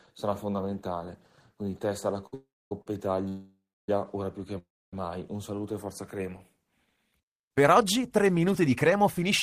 sarà fondamentale quindi testa alla Coppa Italia ora più che mai. Un saluto e forza Cremo. Per oggi 3 minuti di Cremo finisce